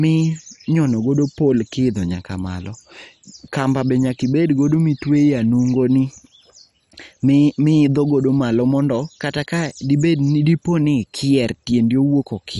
miinyono godo pole kiidho malo. Kamba be nyaka itwe e nungoni miidhgo godo malo mondo kata ka diponi ikier, tiendi owuok okier,